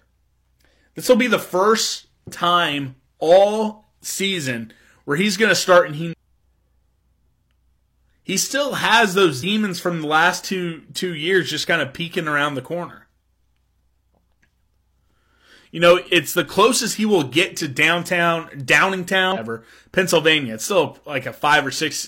This will be the first time all season where he's going to start and he He still has those demons from the last two two years just kind of peeking around the corner. You know, it's the closest he will get to downtown, Downingtown, whatever, Pennsylvania. It's still like a five or six